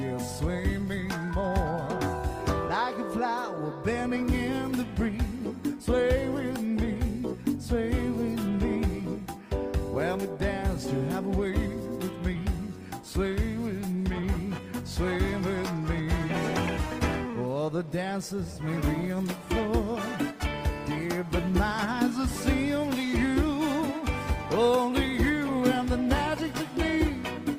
yeah, sway me more Like a flower bending in the breeze Sway with me, sway with me When we dance, you have a way with me Sway with me, sway with me All the dancers may be on the